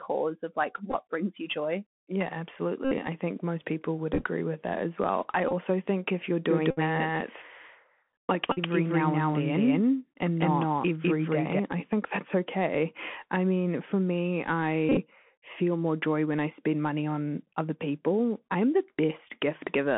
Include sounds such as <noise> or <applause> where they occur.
cause of like what brings you joy? Yeah, absolutely. I think most people would agree with that as well. I also think if you're doing that like every now and then and not every day, I think <laughs> that's okay. I mean, for me, I feel more joy when I spend money on other people. I am the best gift giver.